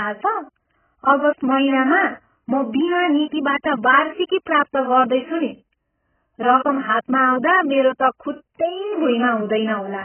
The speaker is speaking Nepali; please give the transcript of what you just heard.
थाहा छ, अगस्त महिनामा म बिमा नीतिबाट वार्षिकी प्राप्त गर्दैछु नि। रकम हातमा आउँदा मेरो त खुट्टै भुइँमा हुँदैन होला।